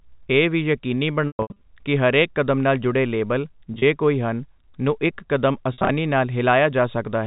ਇਹ ਵੀ ਯਕੀਨੀ ਬਣਾਓ ਕਿ ਹਰੇਕ ਕਦਮ ਨਾਲ ਜੁੜੇ ਲੇਬਲ, ਜੇ ਕੋਈ ਹਨ, ਨੂੰ ਇਕ ਕਦਮ ਅਸਾਨੀ ਨਾਲ ਹਿਲਾਇਆ ਜਾ ਸਕਦਾ